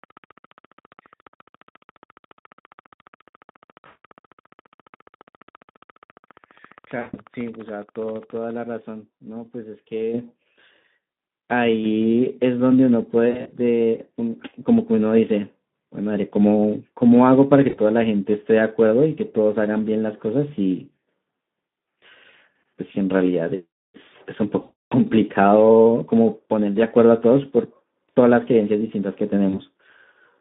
claro, sí, o sea, todo, toda la razón, ¿no? Pues es que Ahí es donde uno puede, de, un- como que uno dice, "Uy, madre, ¿cómo, cómo hago para que toda la gente esté de acuerdo y que todos hagan bien las cosas? si pues si en realidad es, es un poquito complicado como poner de acuerdo a todos por todas las creencias distintas que tenemos.